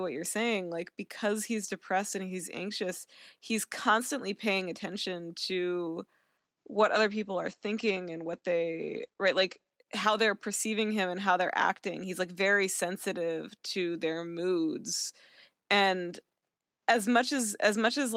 what you're saying. Like, because he's depressed and he's anxious, he's constantly paying attention to what other people are thinking and what they, right? Like, how they're perceiving him and how they're acting. He's like very sensitive to their moods. And as much as as much as